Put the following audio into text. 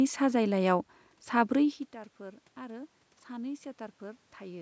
साजायलायाव साब्रै हिटारफोर आरो सानै सेटारफोर थायो।